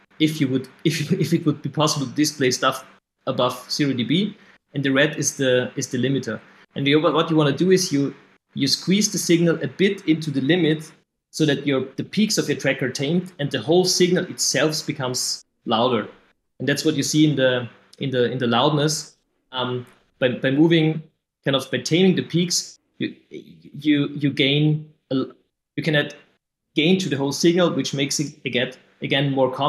if you would, if, if it would be possible to display stuff above zero dB. And the red is the is the limiter. And the, what you want to do is you you squeeze the signal a bit into the limit so that your the peaks of your track are tamed and the whole signal itself becomes louder. And that's what you see in the in the in the loudness. Um, by, by moving kind of by taming the peaks, you you you gain a, you can add gain to the whole signal, which makes it again again more